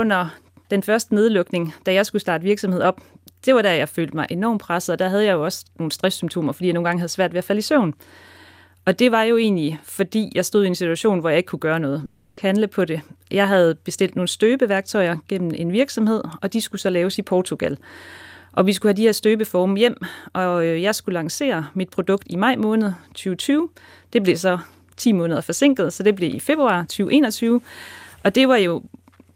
under den første nedlukning, da jeg skulle starte virksomhed op, det var der, jeg følte mig enormt presset, og der havde jeg jo også nogle stresssymptomer, fordi jeg nogle gange havde svært ved at falde i søvn. Og det var jo egentlig, fordi jeg stod i en situation, hvor jeg ikke kunne gøre noget. handle på det. Jeg havde bestilt nogle støbeværktøjer gennem en virksomhed, og de skulle så laves i Portugal. Og vi skulle have de her støbeforme hjem, og øh, jeg skulle lancere mit produkt i maj måned 2020. Det blev så 10 måneder forsinket, så det blev i februar 2021. Og det var jo